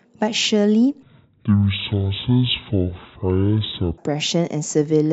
but surely the resources for fire suppression and surveillance